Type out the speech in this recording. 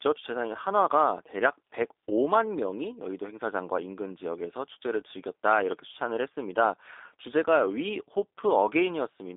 주최장인 한화가 대략 105만 명이 여의도 행사장과 인근 지역에서 축제를 즐겼다 이렇게 추천을 했습니다. 주제가 위 호프 어게인이었습니다.